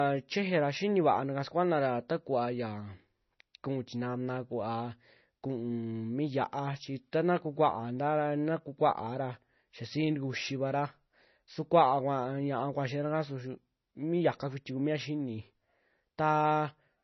cheje ra xinii vaanaka sukuanara takuva yaa ku'un tinana, ku'un mi xia'a chii taa nakukuaa ra, ntaa nakukua ra xaa xi'i ntakuxii vara su kuaa kaa ñia'a kuaa xiira ika suu- such mi ya ika kuiti kua xiini, taa